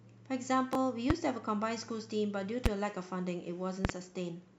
for example we used to have a combined schools team but due to a lack of funding it wasn't sustained